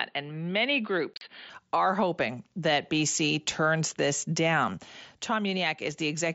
And many groups are hoping that BC turns this down. Tom Uniack is the executive